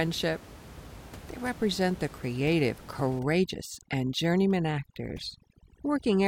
friendship. They represent the creative, courageous, and journeyman actors working